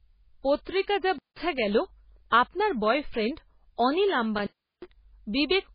পত্রিকা যা বোঝা গেল আপনার বয়ফ্রেণ্ড, অনিল আম্বানি বিবেক